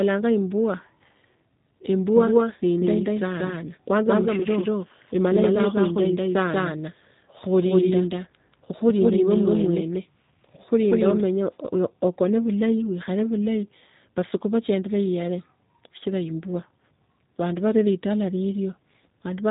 ngai imbwa imbwa neindayi sana kwanza msholo imalai bhako indayi. sana, kholinda khoholinda ipomwene, khulinda omenye o- o uyo okhene pulai wi khare phulei basukus bakendile yale sikila ya imbwa. bandu barie litala lilwo.